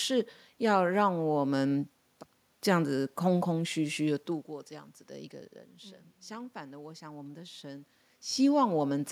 是要让我们这样子空空虚虚的度过这样子的一个人生。相反的，我想我们的神希望我们在